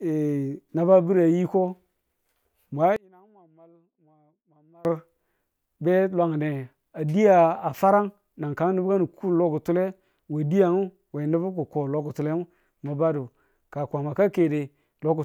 naba bi̱ri a yiko bwa yinang mwa mwal mwa mwa mwal be lware a diya a farang nan kan nubu nu ku lokutule we diyan we nubu ku ko lokutulemu. nubudu, ka Kwama ka keye lo